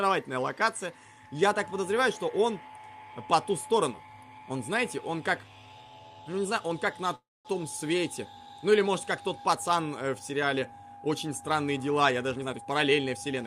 очаровательная локация. Я так подозреваю, что он по ту сторону. Он, знаете, он как... Ну, не знаю, он как на том свете. Ну или, может, как тот пацан э, в сериале «Очень странные дела», я даже не знаю, то есть параллельная вселенная,